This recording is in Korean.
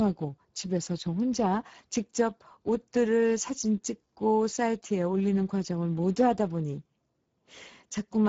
집에서 저 혼자 직접 옷들을 사진 찍고 사이트에 올리는 과정을 모두 하다 보니 자꾸만